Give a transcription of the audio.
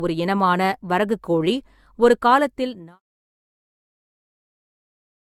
ஒரு இனமான வரகுக் கோழி ஒரு காலத்தில் நாடு முழுவதிலும் வாழ்ந்திருந்தாலும் சமீப